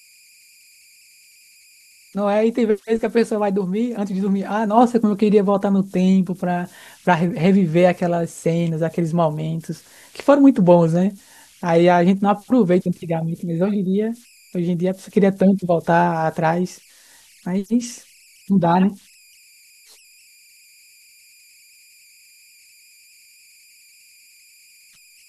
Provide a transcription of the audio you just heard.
Não é, e tem vezes que a pessoa vai dormir, antes de dormir, ah, nossa, como eu queria voltar no tempo para para reviver aquelas cenas, aqueles momentos, que foram muito bons, né? Aí a gente não aproveita antigamente, mas hoje em dia, hoje em dia a pessoa queria tanto voltar atrás, mas não dá, né?